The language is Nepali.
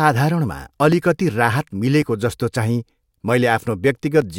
जनसाधारणमा अलिकति राहत मिलेको जस्तो चाहिँ मैले आफ्नो व्यक्तिगत